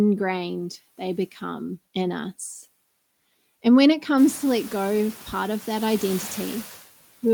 ingrained they become in us. And when it comes to let go of part of that identity, we